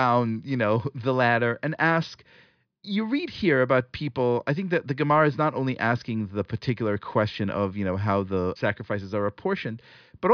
down, you know, the ladder and ask you read here about people. I think that the Gemara is not only asking the particular question of you know how the sacrifices are apportioned, but